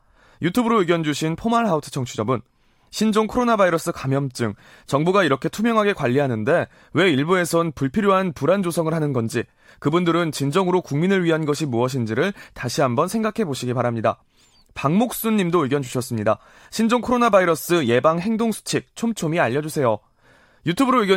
유튜브로 의견 주신 포말하우트 청취자분, 신종 코로나 바이러스 감염증 정부가 이렇게 투명하게 관리하는데 왜 일부에선 불필요한 불안 조성을 하는 건지 그분들은 진정으로 국민을 위한 것이 무엇인지를 다시 한번 생각해 보시기 바랍니다. 박목수 님도 의견 주셨습니다. 신종 코로나 바이러스 예방 행동 수칙 촘촘히 알려주세요. 유튜브로 의견